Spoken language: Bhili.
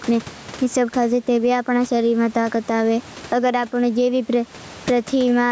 नहीं सब खाजे। ते भी अपना शरीब में ताकत आवे। अगर आपने जड़ी में